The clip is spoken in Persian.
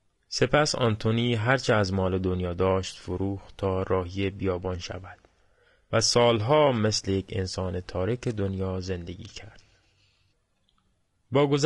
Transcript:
سپس آنتونی هرچه از مال دنیا داشت فروخت تا راهی بیابان شود و سالها مثل یک انسان تارک دنیا زندگی کرد. با